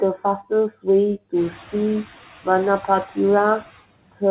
the fastest way to Sri Vadapathira